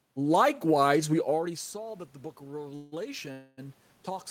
Likewise, we already saw that the book of Revelation talks about a